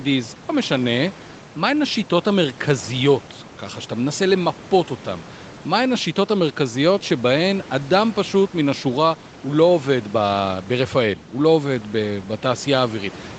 קידיז, לא משנה. מהן השיטות המרכזיות, ככה שאתה מנסה למפות אותן, מהן השיטות המרכזיות שבהן אדם פשוט מן השורה הוא לא עובד ב, ברפאל, הוא לא עובד ב, בתעשייה האווירית,